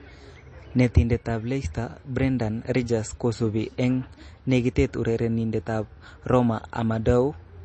Insider) Netindet ab Leicester Brendan Ridgers kosubi eng negitet urerenindet ab Roma Amadou